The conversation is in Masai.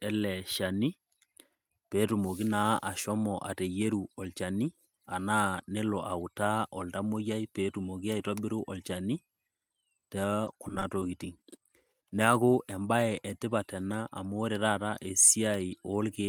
ele shani, pee etumoki naa ashomo ateyieru olchani anaa peelo autaa oltamwoiyia peelo atumoki aitibiru olchani too kuna tokitin, neaku, ebaye etipat ena amu oretaata esiai olkeek